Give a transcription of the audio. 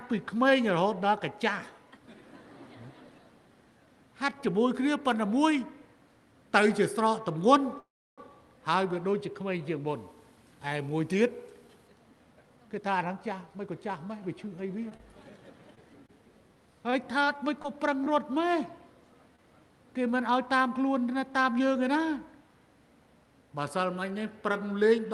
ពីក្មេងរហូតដល់កចាស់ហាត់ជាមួយគ្នាប៉ុន្តែមួយ ទៅជាស្រកតម្ងន់ហើយវាដូចជាក្មេងជាងមុនឯមួយទៀតគេថាអាហ្នឹងចាស់មិនក៏ចាស់ម៉េះវាឈឺអីវាហើយថាមិនក៏ប្រឹងរត់ម៉េះគេមិនឲ្យតាមខ្លួនណាតាមយើងឯណាបើសាល់មាញ់នេះប្រឹងលេង